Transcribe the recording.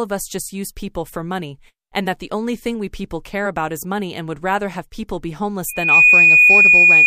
of us just use people for money, and that the only thing we people care about is money and would rather have people be homeless than offering affordable